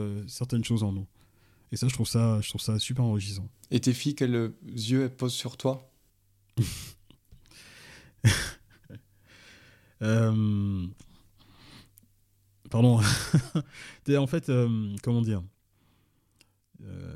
certaines choses en nous. Et ça, je trouve ça, je trouve ça super enrichissant. Et tes filles, quels yeux elles posent sur toi euh... Pardon. en fait, comment dire euh,